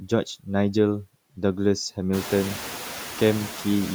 George Nigel Douglas Hamilton Kam Kee